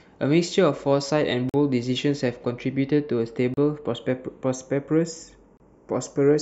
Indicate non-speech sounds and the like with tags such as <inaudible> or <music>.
A mixture of foresight and bold decisions have contributed to A stable <unintelligible> prosperous